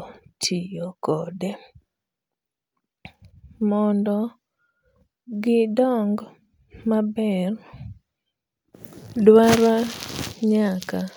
tiyo kode. Mondo gi dong maber dwaro nyaka